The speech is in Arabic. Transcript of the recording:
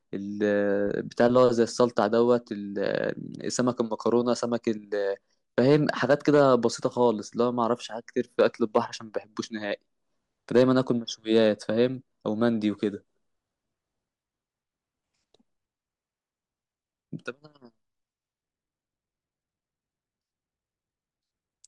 ال بتاع اللي هو زي السلطع دوت ال- سمك المكرونه سمك ال فاهم حاجات كده بسيطه خالص اللي هو ما اعرفش حاجات كتير في اكل البحر عشان ما بحبوش نهائي فدايما اكل مشويات فاهم او مندي وكده انت